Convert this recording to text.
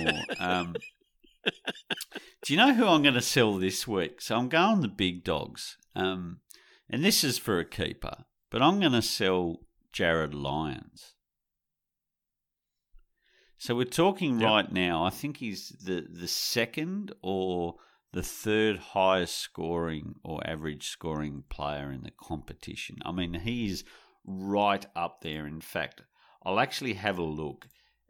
more. Um, do you know who I'm going to sell this week? So I'm going the big dogs, um, and this is for a keeper. But I'm going to sell Jarrod Lyons. So we're talking yep. right now. I think he's the the second or the third highest scoring or average scoring player in the competition. I mean, he's right up there. In fact, I'll actually have a look